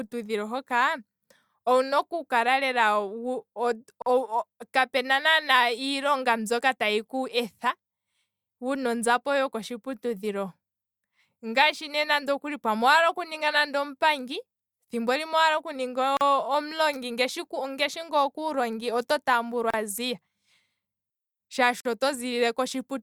hoka, owuna oku kala lela kapuna naana lela iilonga mbyoka tayi ku etha wuna onzapo yokotshiputudhilo ngaashi thimbo limwe owaala okuninga nande omupangi, nenge omulongi, ngaashi ne kuulongi oto tambulwa nziya shaashi oto ziilile